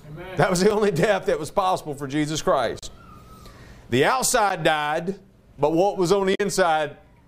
Amen. That was the only death that was possible for Jesus Christ. The outside died, but what was on the inside